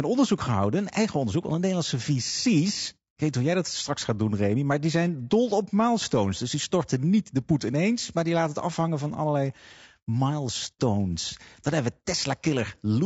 we een onderzoek gehouden, een eigen onderzoek, onder Nederlandse VC's. Ik weet hoe jij dat straks gaat doen, Remy. Maar die zijn dol op milestones. Dus die storten niet de poet ineens, maar die laten het afhangen van allerlei milestones. Dan hebben we Tesla-killer